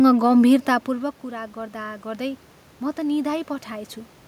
गम्भीरतापूर्वक कुरा गर्दागर्दै म त निदाइ पठाएछु,